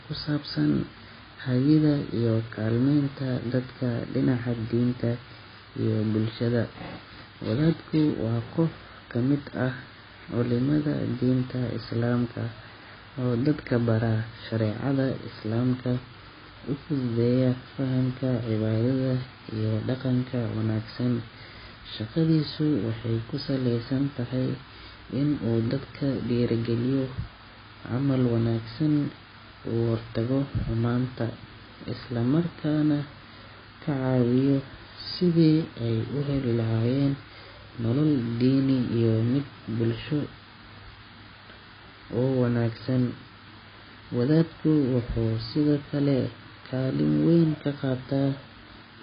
ku saabsan hagidda iyo kaalmeynta dadka dhinaca diinta iyo bulshada. Wadadku waa qof ka mid ah culimada diinta islaamka oo dadka bara shareecada islaamka, u fududeeya fahamka cibaadada iyo dhaqanka wanaagsan. Shaqadiisu waxay ku saleysan tahay inuu dadka ku dhiirrigeliyo camal wanaagsan, ka hortago xumaanta, isla markaana ka caawiyo sidii ay u heli lahaayeen nolol diini iyo mid bulsho oo wanaagsan. Wadadku wuxuu sidoo kale kaalin weyn ka qaataa